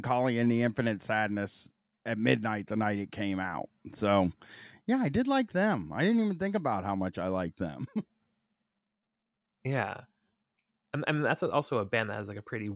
and the Infinite Sadness at midnight the night it came out. So, yeah, I did like them. I didn't even think about how much I liked them. yeah and, and that's also a band that has like a pretty